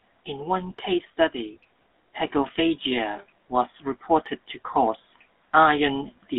In one case study, pagophagia was reported to "cause" iron